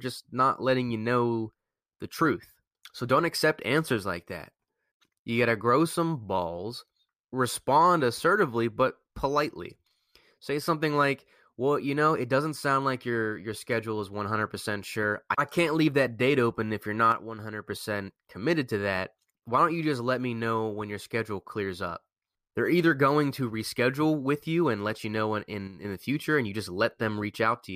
just not letting you know the truth. So don't accept answers like that. You got to grow some balls, respond assertively but politely. Say something like, "Well, you know, it doesn't sound like your your schedule is 100% sure. I can't leave that date open if you're not 100% committed to that. Why don't you just let me know when your schedule clears up?" They're either going to reschedule with you and let you know in, in, in the future, and you just let them reach out to